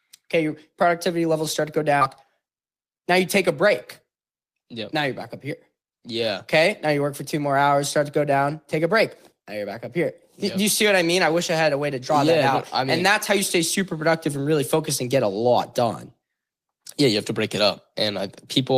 okay your productivity levels start to go down o'clock now you take a break yeah now you're back up here yeah okay now you work for two more hours start to go down take a break now you're back up here Yep. Do you see what I mean? I wish I had a way to draw yeah, that out. I mean, and that's how you stay super productive and really focus and get a lot done. Yeah, you have to break it up. And I, people,